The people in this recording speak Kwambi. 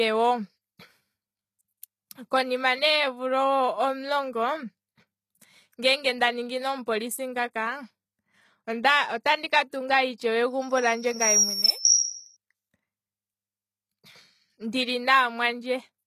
woo, konima ne yeemvula omulongo ngenge ndaningi ne omupolisi ngaaka, ota ndika tunga ne egumbo lyandje ngaa mwene ndili naamwandje,